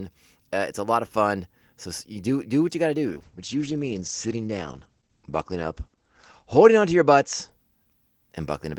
Uh, it's a lot of fun. So you do do what you got to do, which usually means sitting down, buckling up, holding onto your butts, and buckling up